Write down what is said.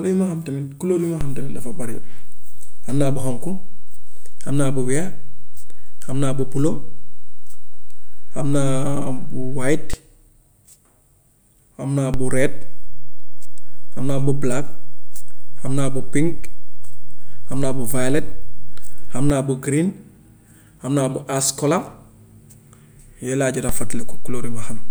yi ma xam tamit, couleurs yi ma xam tamit dafa bari. Xam naa bu xonk, xam naa bu weex, xam naa bu bulo, xam naa bu white, xam naa bu red, xam naa bu black, xam naa bu pink, xam naa bu violet, xam naa bu green, xam naa bu ice color yooyu laa jot a fàttaliku couleurs yu ma xam.